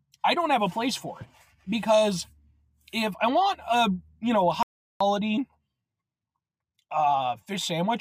I don't have a place for it because if I want a you know a higher quality uh, fish sandwich,